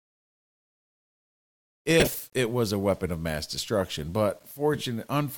If it was a weapon of mass destruction, but fortunate